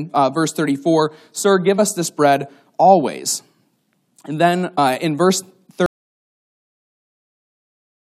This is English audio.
uh, verse 34 Sir, give us this bread always. And then uh, in verse